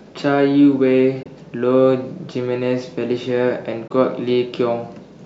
Chai Yee Wei Low Jimenez Felicia and Quek Ling Kiong